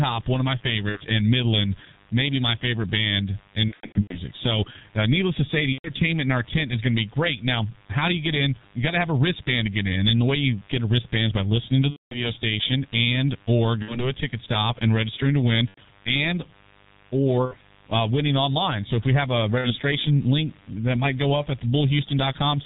Top, one of my favorites, and Midland, maybe my favorite band in country music. So, uh, needless to say, the entertainment in our tent is going to be great. Now, how do you get in? You got to have a wristband to get in, and the way you get a wristband is by listening to station and or going ticket stop and registering to win, and or uh, winning online. So if we have a registration link that might go up at thebullhouston.com,